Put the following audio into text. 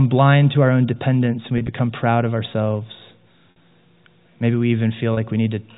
blind to our own dependence and we become proud of ourselves. Maybe we even feel like we need to